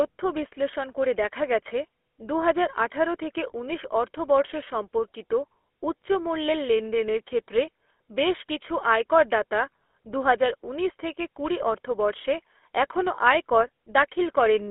তথ্য বিশ্লষণ করে দেখা গেছে, দুহাজার আঠারো থেকে উনিশ অর্থবর্ষ সম্পর্কিত উচ্চমূল্যের লেনদেনের ক্ষেত্রে বেশ কিছু আয়করদাতা, দুহাজার উনিশ থেকে কুড়ি অর্থবর্ষে এখনও আয়কর দাখিল করেন